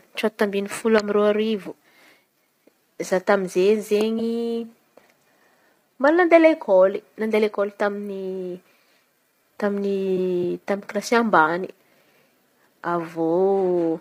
Tsota ambiny folo amy aroa arivo, za tamizey izen̈y mbola nande lekôly. Nande lekôly tamin'ny tamin'ny kilasy ambany avy eo